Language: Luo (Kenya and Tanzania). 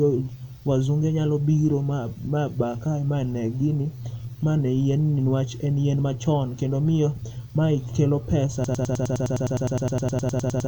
jo wazunge nyalo biro ma baa kae ma nee gini mane yien ni nikwach en yienn machon kendo miyo mae kelo pesa,